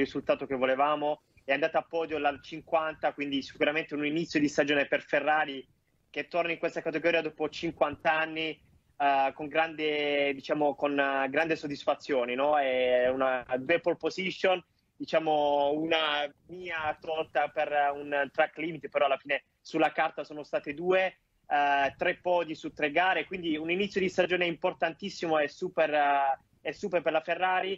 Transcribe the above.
risultato che volevamo, è andata a podio la 50, quindi sicuramente un inizio di stagione per Ferrari che torna in questa categoria dopo 50 anni Uh, con grande, diciamo, con, uh, grande soddisfazione, no? una, due pole position, diciamo una mia tolta per un track limit, però alla fine sulla carta sono state due, uh, tre podi su tre gare, quindi un inizio di stagione importantissimo e super, è super per la Ferrari.